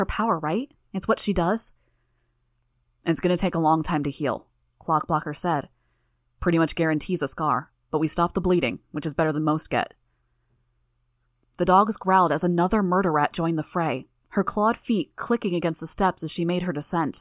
her power, right? It's what she does. It's going to take a long time to heal, Clockblocker said. Pretty much guarantees a scar, but we stop the bleeding, which is better than most get. The dogs growled as another murder rat joined the fray, her clawed feet clicking against the steps as she made her descent